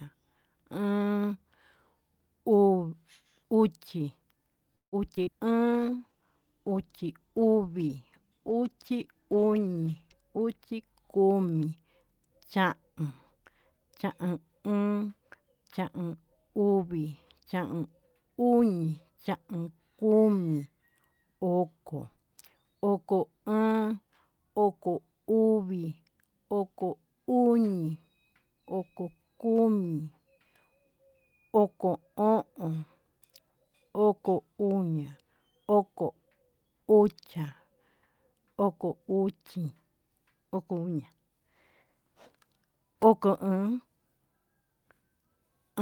óón, uu uxi, uxi oo, uxi uvi, uxi oñi, uxi komi, chaon, chaon oon, chaon uvi, chaon uñi, chaon komi, oko, oko oon, oko uvi, oko uñi, oko komi, oko o'on, oko uña, oko ucha, oko uxi, oko uña, oko oon,